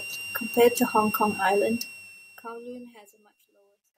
compared to Hong Kong Island, Kowloon has a much lower